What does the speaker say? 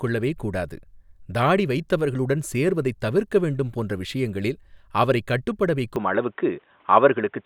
வைத்துக்கொள்ளவே கூடாது, தாடி வைத்தவர்களுடன் சேர்வதை தவிர்க்க வேண்டும் போன்ற விஷயங்களில் அவரைக் கட்டுப்பட வைக்கும் அளவுக்கு அவர்களுக்குச்